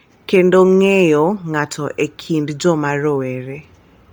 Kendo ng’eyo ng’ato e kind joma rowere.